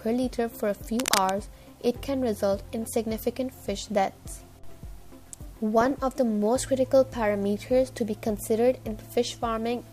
per liter for a few hours, it can result in significant fish deaths. One of the most critical parameters to be considered in fish farming